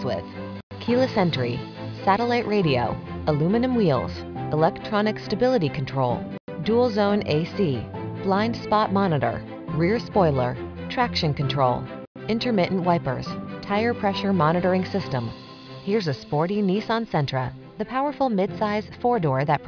with. Keyless entry, satellite radio, aluminum wheels, electronic stability control, dual zone AC, blind spot monitor, rear spoiler, traction control, intermittent wipers, tire pressure monitoring system. Here's a sporty Nissan Sentra, the powerful midsize four-door that